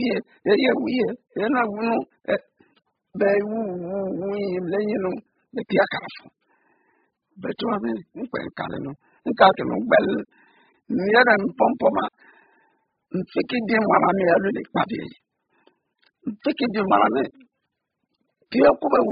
ye yeye awah ye, yenu awah anle beh wah wuh wuh nyi lenyinu beh pie akarafuom obeteh owami mkpe n' kalinu nkakinu gbel mi are mpom pom ya mfiki biem muan ami alueh le bikpa abi anyi nfikibiem eee. muan ami, pieh okubo awu